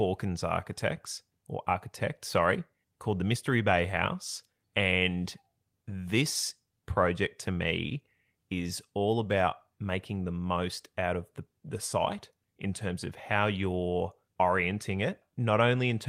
Hawkins Architects, or Architect, sorry, called the Mystery Bay House. And this project to me is all about making the most out of the, the site in terms of how you're orienting it, not only in